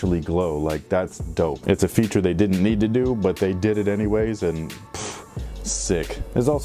glow. Like that's dope. It's a feature they didn't didn't need to do, but they did it anyways, and sick. It's also